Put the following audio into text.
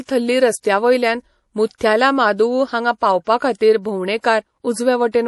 थल्ली रस्त्यावयल्यान मुथ्यालामादुवू हांगा पावपाखातीर भोंवडेकार उजवे वटेन